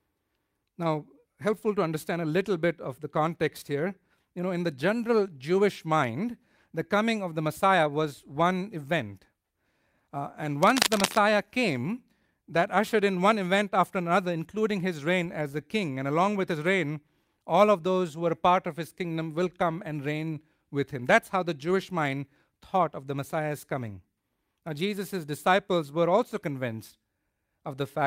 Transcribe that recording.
Now, helpful to understand a little bit of the context here. You know, in the general Jewish mind, the coming of the Messiah was one event. Uh, and once the Messiah came, that ushered in one event after another, including his reign as the king. And along with his reign, all of those who were part of his kingdom will come and reign with him. That's how the Jewish mind thought of the Messiah's coming. Now, Jesus' disciples were also convinced of the fact